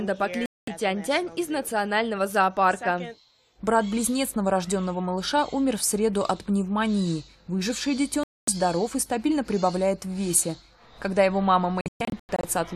по кличке Тянь-Тянь из Национального зоопарка. Брат-близнец новорожденного малыша умер в среду от пневмонии. Выживший детеныш здоров и стабильно прибавляет в весе. Когда его мама Мэйсянь пытается